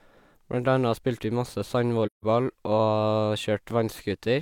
Blant anna spilte vi masse sandvolleyball og kjørte vannscooter.